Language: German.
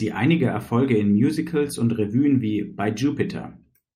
sie einige Erfolge in Musicals und Revuen wie "By Jupiter".